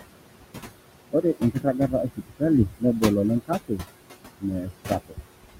ore enkiragata esipitali negol oleng kake meesapuk